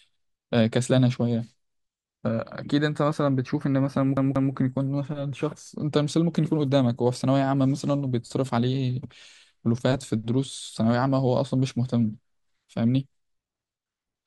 آه، كسلانه شويه آه، اكيد انت مثلا بتشوف ان مثلا ممكن يكون مثلا شخص انت مثال ممكن يكون قدامك هو في ثانويه عامه مثلا وبيتصرف عليه ألوفات في الدروس ثانويه عامه هو اصلا مش مهتم فاهمني